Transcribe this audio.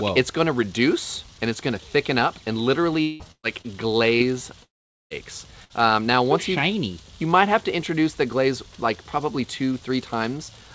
Whoa. it's gonna reduce and it's gonna thicken up and literally like glaze steaks. Um, now, once you shiny, you might have to introduce the glaze like probably two, three times,